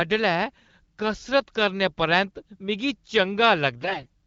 बडलै कसरत करने परैंत्त मिगी चंगा लगदा ऐ।